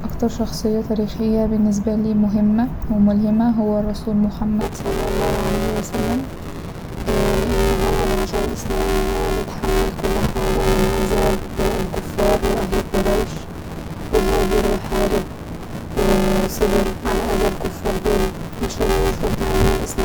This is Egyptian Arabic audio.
أكترشخصية تاريخية بالنسبالي مهمة وملهمه هو الرسول محمد صلى الله عليه وسلم لإن هو اللي نشر الإسلام وهو اللي اتحمل كل حاجة من عذاب الكفار وأهل قريش وهاجر وحارب وصبر على أذى الكفار دول عشان ينشر تعاليم الإسلام